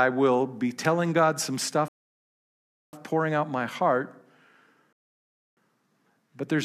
I will be telling God some stuff, pouring out my heart, but there's